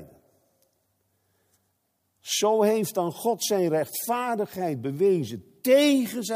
Zo heeft dan God zijn rechtvaardigheid bewezen tegen